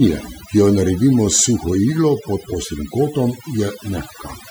Linija, ki jo naredimo s suho iglo pod ostrim kotom, je mehka.